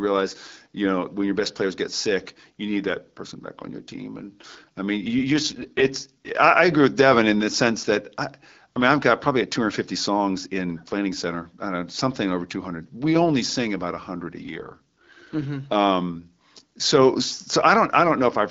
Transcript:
realize, you know, when your best players get sick, you need that person back on your team. And I mean, you just it's. I, I agree with Devon in the sense that I. I mean, I've got probably 250 songs in Planning Center, know, something over 200. We only sing about 100 a year. Mm-hmm. Um, so, so I don't, I don't know if I've